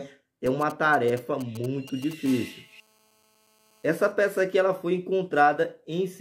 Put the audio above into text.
é uma tarefa muito difícil. Essa peça aqui ela foi encontrada em